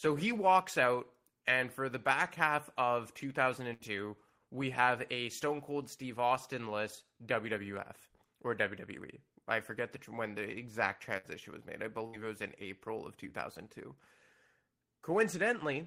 So he walks out, and for the back half of 2002, we have a Stone Cold Steve Austin-less WWF or WWE. I forget the when the exact transition was made. I believe it was in April of 2002. Coincidentally,